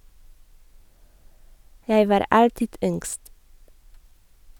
Jeg var alltid yngst.